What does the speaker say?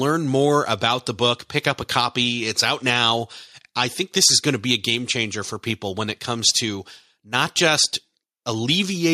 learn more about the book, pick up a copy. It's out now. I think this is going to be a game changer for people when it comes to not just alleviating